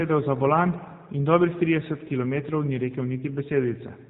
sedel za volan in dobrih trideset kilometrov ni rekel niti besedice.